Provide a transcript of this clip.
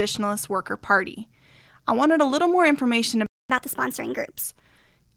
Traditionalist Worker Party. I wanted a little more information about the sponsoring groups.